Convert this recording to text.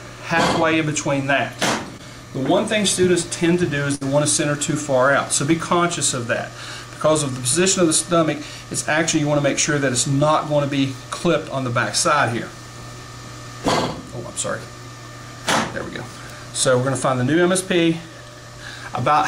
halfway in between that. The one thing students tend to do is they want to center too far out, so be conscious of that. Because of the position of the stomach, it's actually you want to make sure that it's not going to be clipped on the back side here oh, I'm sorry. There we go. So we're going to find the new MSP about